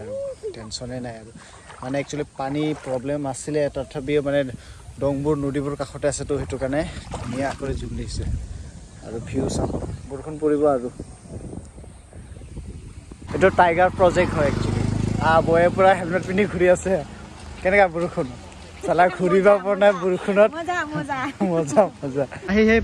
আৰু টেনশ্যনে নাই আৰু মানে একচুৱেলি পানী প্ৰব্লেম আছিলে তথাপিও মানে দংবোৰ নদীবোৰ কাষতে আছেতো সেইটো কাৰণে ধুনীয়া কৰি জুম দিছে আৰু ভিউ চাম বৰষুণ পৰিব আৰু এইটো টাইগাৰ প্ৰজেক্ট হয় একচুৱেলি আ বয়ে পৰা হেলমেট পিন্ধি ঘূৰি আছে কেনেকুৱা বৰষুণ চালা ঘূৰিব পৰা নাই বৰষুণত মজা মজা আহি সেই